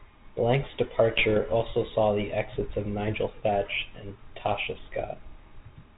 Blank's departure also saw the exits of Nigel Thatch and Tasha Scott.